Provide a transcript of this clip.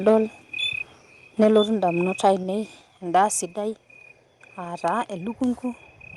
paadol nelotu indamunot ainei indaa sidai aataa elukunku